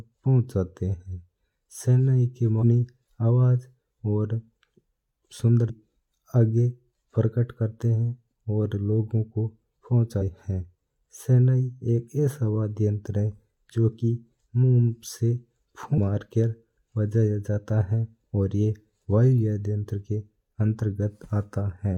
है।